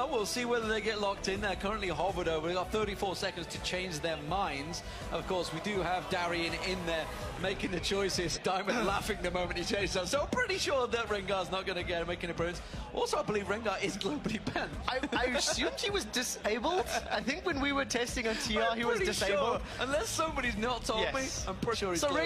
we'll see whether they get locked in. They're currently hovered over. They've got 34 seconds to change their minds. Of course, we do have Darien in there making the choices, Diamond laughing the moment he changed that. So I'm pretty sure that Rengar's not going to get make an appearance. Also, I believe Rengar is globally banned. I, I assumed he was disabled. I think when we were testing on TR, he was disabled. Sure. Unless somebody's not told yes. me, I'm pretty sure he's So